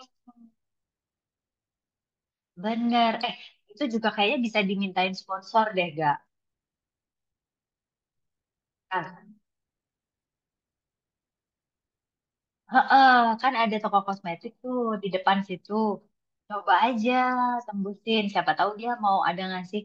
bener. Eh, itu juga kayaknya bisa dimintain sponsor deh, gak? Heeh, kan ada toko kosmetik tuh di depan situ. Coba aja tembusin. Siapa tahu dia mau ada ngasih